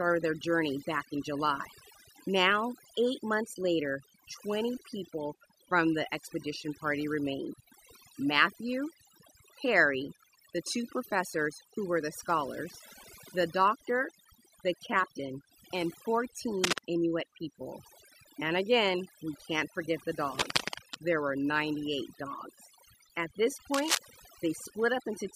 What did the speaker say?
start of their journey back in July. Now, eight months later, 20 people from the expedition party remained. Matthew, Peary, the two professors who were the scholars, the doctor, the captain, and 14 Inuit people. And again, we can't forget the dogs. There were 98 dogs. At this point, they split up into